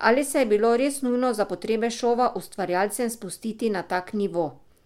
Ali se je bilo res nujno za potrebe šova ustvarjalcem spustiti na tak nivo?